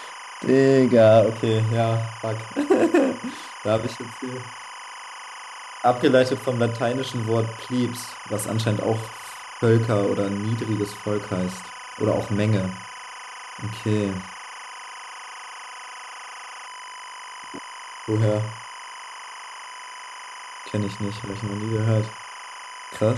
Digga, okay, ja, fuck. Da habe ich jetzt hier. Abgeleitet vom lateinischen Wort plebs, was anscheinend auch Völker oder niedriges Volk heißt. Oder auch Menge. Okay. Woher? Kenne ich nicht, habe ich noch nie gehört. Krass.